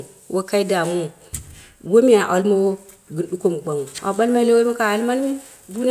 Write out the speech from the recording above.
wo kai de muu, woi miya awa al mowo gɨn duko ma gwangnghu, awu ɓalmai lowo mɨ kaa almani me, dunai